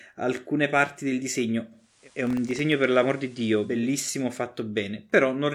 alcune parti del disegno è un disegno per l'amor di Dio, bellissimo, fatto bene, però non